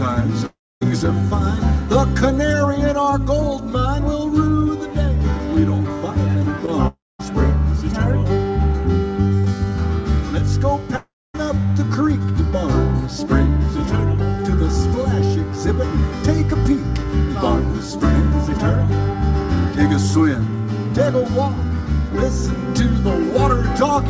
times, things are fine. The canary in our gold mine will rue the day we don't find Barton Springs Eternal. Let's go up the creek to Barton Springs Eternal. To the splash exhibit, take a peek. Barton Springs a swim. Take a walk, listen to the water talk.